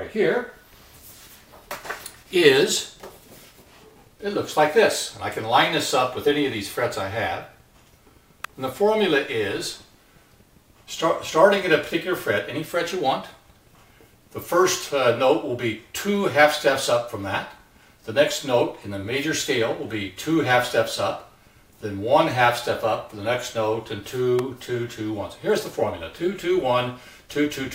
right here, is it looks like this. And I can line this up with any of these frets I have. And the formula is start, starting at a particular fret, any fret you want. The first uh, note will be two half steps up from that. The next note in the major scale will be two half steps up, then one half step up for the next note, and two, two, two, one. So here's the formula, two, two, one, two, two,